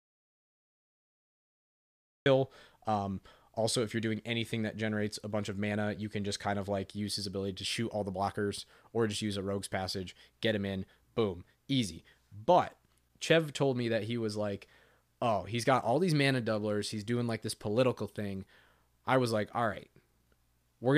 kill. Um, also, if you're doing anything that generates a bunch of mana, you can just kind of like use his ability to shoot all the blockers or just use a Rogue's Passage, get him in, boom, easy. But Chev told me that he was like, oh, he's got all these mana doublers. He's doing like this political thing. I was like, all right, we're